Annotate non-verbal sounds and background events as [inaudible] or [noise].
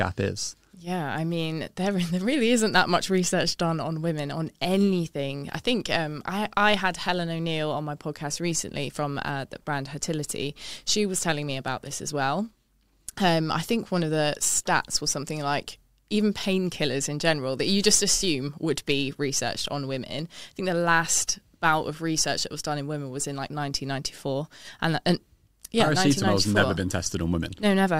gap is. Yeah, I mean, there, [laughs] there really isn't that much research done on women on anything. I think um, I, I had Helen O'Neill on my podcast recently from uh, the brand Hertility. She was telling me about this as well. Um, I think one of the stats was something like even painkillers in general that you just assume would be researched on women. I think the last bout of research that was done in women was in like 1994, and, and yeah, has never been tested on women. No, never,